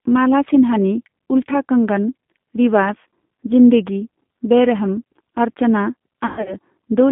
माला सिन्हानि उलथा कंगन, रिवाज, जिन्दगी, बेरहम, अर्चना आरो दो